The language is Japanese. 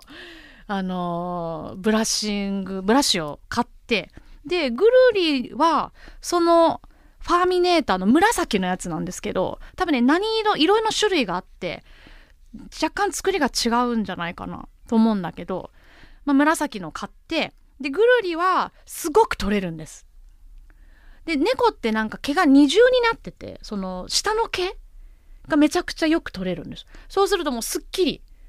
あのー、ブラッシングブラシを買ってでぐるりはそのファーミネーターの紫のやつなんですけど多分ね何色いろいろ種類があって若干作りが違うんじゃないかなと思うんだけど、まあ、紫の買ってでぐるりはすごく取れるんですで猫ってなんか毛が二重になっててその下の毛がめちゃくちゃよく取れるんですそうするともうすっきり